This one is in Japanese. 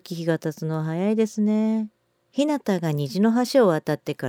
月日が経つのは早いですね。日向が虹の橋を渡ってか